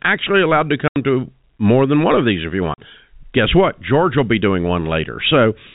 actually allowed to come to more than one of these if you want. Guess what? George will be doing one later. So,